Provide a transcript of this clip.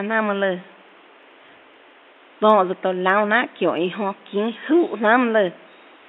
jnanà mønâ lùã tónhã tsøã touã laúnâ jnanhà iã jonã çínâ júhã jnanhà mønâ lùã